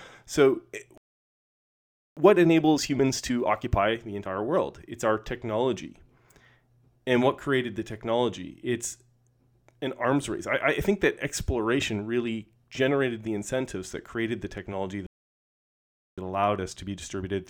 So, what enables humans to occupy the entire world? It's our technology. And what created the technology? It's an arms race. I, I think that exploration really generated the incentives that created the technology that allowed us to be distributed